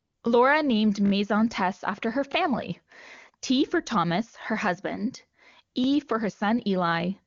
Laura named Maison Tess after her family T for Thomas, her husband, E for her son Eli,